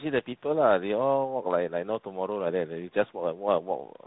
see the people lah they all work like like no tomorrow like leh they just work and work and work like